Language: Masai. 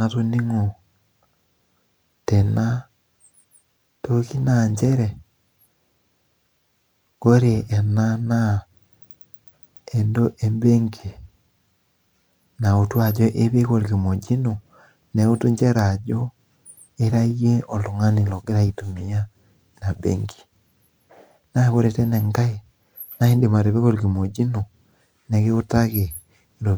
natoningo tena toki na nchere ore ena na entoki embenki nautu ajo enewueji iyewuo neutu nchere nchere ajo irayie oltungani ogira aitumia embenki naidim atopika orkimojino nikintaki